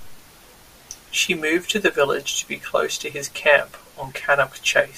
She moved to the village to be close to his camp on Cannock Chase.